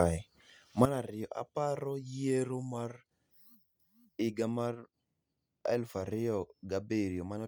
kae. Marario, aparo yiero mar iga mar eluf ario gabrio